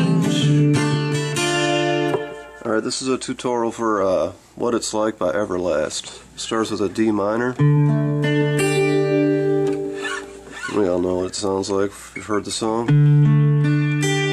mange. Alright, this is a tutorial for uh, What It's Like by Everlast. It starts with a D minor. We all know what it sounds like if you've heard the song.